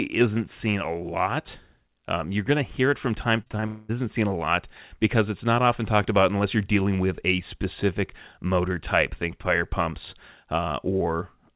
isn't seen a lot um, you're going to hear it from time to time, isn't seen a lot because it's not often talked about unless you're dealing with a specific motor type. Think fire pumps uh, or